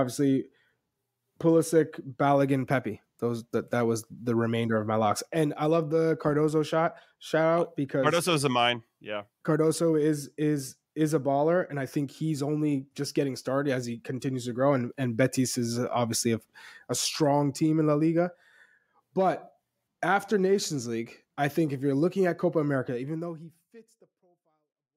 obviously Pulisic, Balogun, Pepi. Those that that was the remainder of my locks. And I love the Cardoso shot shout out because Cardoso's a mine. Yeah, Cardoso is is is a baller, and I think he's only just getting started as he continues to grow. And, and Betis is obviously a, a strong team in La Liga. But after Nations League, I think if you're looking at Copa America, even though he fits the profile of